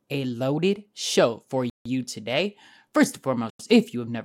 a loaded show for you today. First and foremost, if you have never